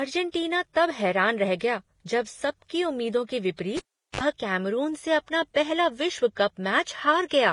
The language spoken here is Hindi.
अर्जेंटीना तब हैरान रह गया जब सबकी उम्मीदों के विपरीत वह कैमरून से अपना पहला विश्व कप मैच हार गया।